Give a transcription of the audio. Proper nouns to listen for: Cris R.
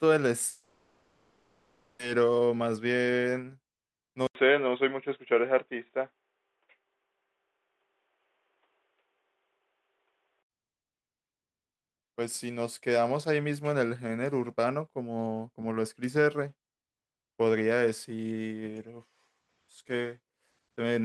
el estilo, pero más bien, no sé, no soy mucho de escuchar a ese artista. Pues si nos quedamos ahí mismo en el género urbano, como, como lo es Cris R, podría decir, uf, es que se me vienen